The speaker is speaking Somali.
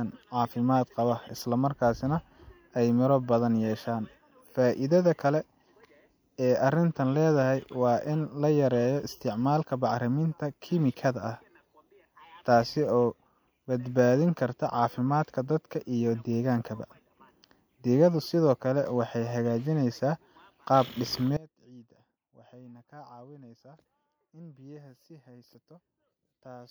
caafimaad qaba, isla markaana ay miro badan yeeshaan. Faa’iidada kale ee arrintani leedahay waa in la yareeyo isticmaalka bacriminta kiimikada ah, taasoo badbaadin karta caafimaadka dadka iyo deegaanka. Digadu sidoo kale waxay hagaajisaa qaab dhismeedka ciidda, waxayna ka caawisaa in ay biyaha sii haysato, taasoo